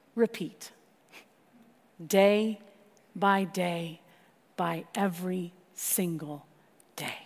repeat day by day by every single